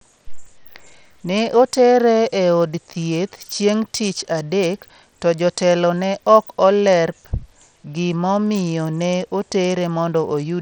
Ne otere e od thieth chieng’ tich adek to jotelo ne ok olerp gimomiyo ne otere mondo oyud